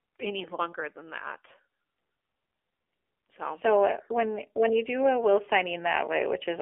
any longer than that so so uh, when when you do a will signing that way which is